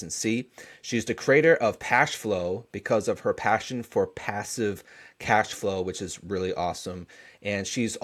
licensee. She's the creator of Pash Flow because of her passion for passive cash flow, which is really awesome. And she's